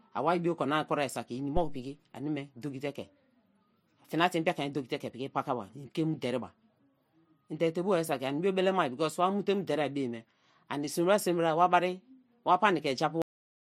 a wai bio moku kon-a koria saki sen moku piki ani me dogi te ke, fina te mbraka me dogi te ke piki pakaba, ke mu derėba, en dere te bo ba saki, ani bu belema because ira mute mu derei bei-e me ani sme bra sme bra wa bari, wa pani ke japu